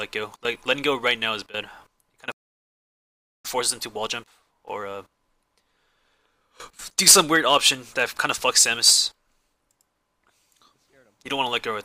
let go. Like letting go right now is bad. It kind of forces him to wall jump or uh, do some weird option that kind of fucks Samus. You don't want to let go right